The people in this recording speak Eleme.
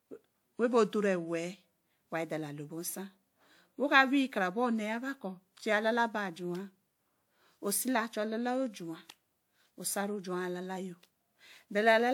wee ba doriwe wokā wii kara-boni yaba chuū alalaba chuai osila chu alala-oh dala alala